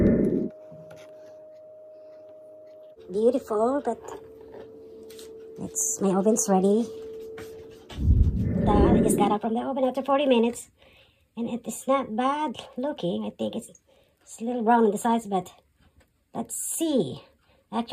beautiful, but it's my oven's ready. The, I just got out from the oven after 40 minutes, and it is not bad looking. I think it's, it's a little brown on the sides, but let's see. Actually,